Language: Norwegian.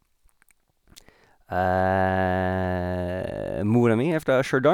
Mora mi er fra Stjørdal.